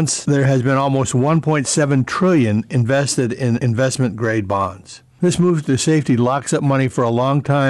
months there has been almost 1.7 trillion invested in investment grade bonds. This move to safety locks up money for a long time